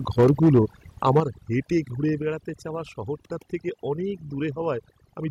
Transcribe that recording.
ঘরগুলো আমার হেঁটে ঘুরে বেড়াতে চাওয়া শহরটার থেকে অনেক দূরে হওয়ায় আমি